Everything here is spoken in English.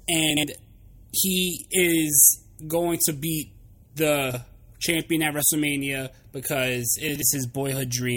and he is going to beat the champion at WrestleMania because it is his boyhood dream.